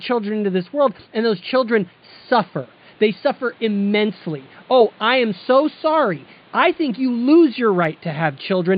children into this world, and those children suffer. They suffer immensely. Oh, I am so sorry. I think you lose your right to have children